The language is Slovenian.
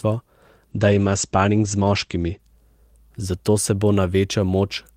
da ima sparing z moškimi, zato se bo na večjo moč